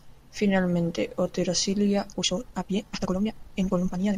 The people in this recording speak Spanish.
Finalmente Otero Silva huyó a pie hasta Colombia en compañía de